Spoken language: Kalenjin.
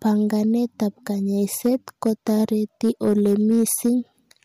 Panganeet ab kanyaiset kotareti oleoo misiing